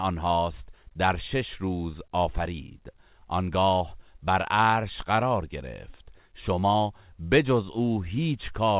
آنهاست در شش روز آفرید آنگاه بر عرش قرار گرفت شما بجز او هیچ